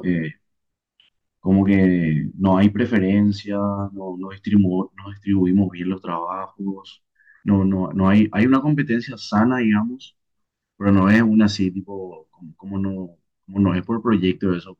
eh, como que no hay preferencia, no, no, distribu- no distribuimos bien los trabajos, no, no, no hay, hay una competencia sana, digamos, pero no es una así tipo, como, como no, como no es por proyecto eso,